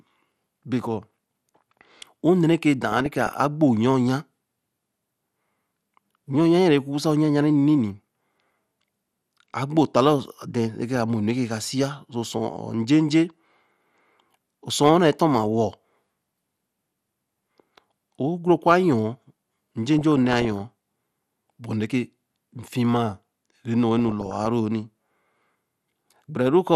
be korō, Ō nne re ke dor ā re kāa gbo yon-yon n̄nī-nn̄ī a gbo ttaā lēe ateh Ōso-suo or Ajeē jee-Ō-suo re e ton Ma-wor, Ō-gu-ru ku yon jeje Ō nne you, bonnie re ki fima be n̄no wen nu lor wa ru y